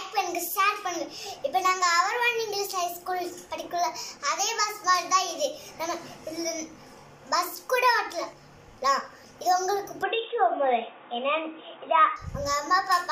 பண்ணுங்க ஷேர் பண்ணுங்க இப்போ நாங்கள் our own English high school படிக்கல அதே பஸ் மாதிரி தான் இது நம்ம பஸ் கூட ஓட்டலாம் இது உங்களுக்கு பிடிக்கும் ரொம்பவே என்னன்னு இதா அவங்க அம்மா அப்பா